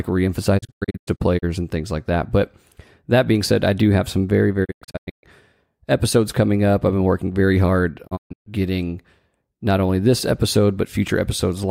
reemphasize grades to players and things like that. But that being said, I do have some very, very exciting episodes coming up. I've been working very hard on getting not only this episode, but future episodes